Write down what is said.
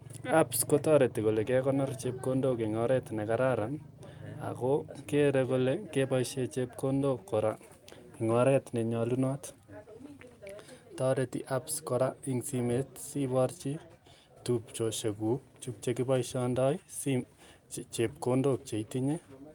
Apps kotoreti kole kekonor chepkondok eng oret nekararan ako kerei kole keboishe chepkondok kora eng oret nenyolunot. Toreti apps kora eng simet siporchi tupchoshekuk tukchekipoishoitoi chepkondok cheitinye.